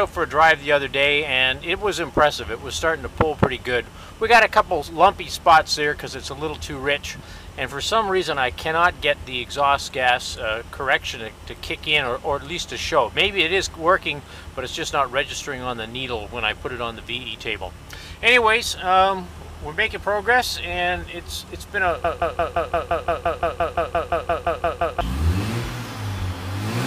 out for a drive the other day and it was impressive. It was starting to pull pretty good. We got a couple lumpy spots there because it's a little too rich and for some reason I cannot get the exhaust gas uh, correction to, to, kick in or, or, at least to show. Maybe it is working but it's just not registering on the needle when I put it on the VE table. Anyways, um, we're making progress and it's it's been a,